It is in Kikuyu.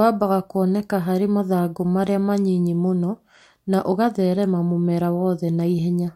wambaga kwoneka harĩ mathangũ marĩa manyinyi mũno, na ũgatherema mumera wothe na ihenya.